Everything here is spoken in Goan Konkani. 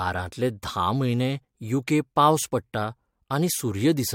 बारांतले धा म्हयने यू.के. पावस पडटा आनी सूर्य